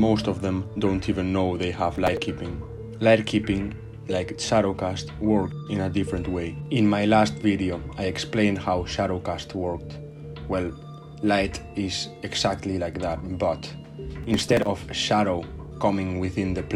most of them don't even know they have light keeping. Light keeping, like Shadowcast, worked in a different way. In my last video, I explained how Shadowcast worked. Well, light is exactly like that, but instead of shadow coming within the